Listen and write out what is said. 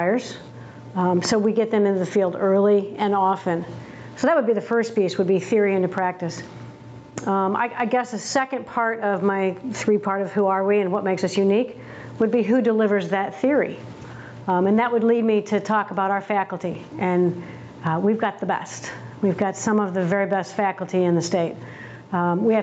Um, so we get them into the field early and often. So that would be the first piece, would be theory into practice. Um, I, I, guess the second part of my three part of who are we and what makes us unique would be who delivers that theory. Um, and that would lead me to talk about our faculty. And uh, we've got the best. We've got some of the very best faculty in the state. Um, we have